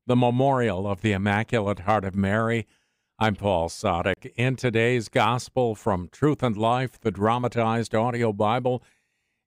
the memorial of the Immaculate Heart of Mary. I'm Paul Sadek. In today's Gospel from Truth and Life, the dramatized audio Bible,